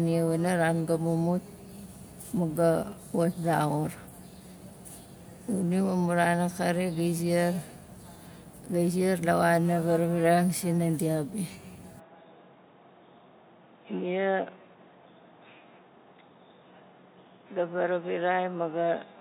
nia wana ran ga mumut ma ga wat laxur xuning ma mu ran akari gai ziar gai ziar wana varaviraiang sinandia be nia ga varavirai ma ga